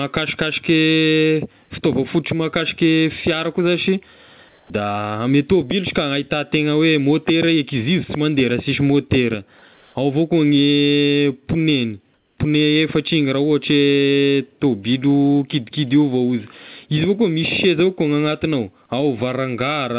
Mahakasikasiky fitoava fototry mahakasiky e fiara koa zashy da ame tôbily izy ka ny ahita tegna hoe môtera eky izy io sy mandeha raha sisy môtera, ao avao koa ny pneu-any, pneu efatra igny raha ohatry tôbilo kidikidy io avao izy, izy io avao koa misy seza koa gn'agnatiny ao, ao varangara,